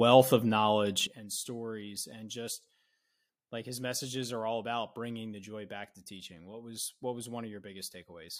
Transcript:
wealth of knowledge and stories, and just like his messages are all about bringing the joy back to teaching. What was what was one of your biggest takeaways?